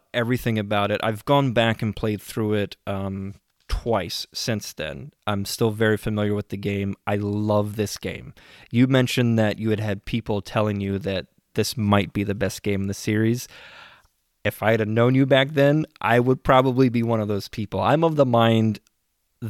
everything about it. I've gone back and played through it um, twice since then. I'm still very familiar with the game. I love this game. You mentioned that you had had people telling you that this might be the best game in the series. If I had known you back then, I would probably be one of those people. I'm of the mind